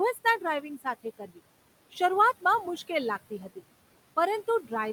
યુ.એસ.ના driving સાથે કરવી શરૂઆતમાં મુશ્કેલ લાગતી હતી, પરંતુ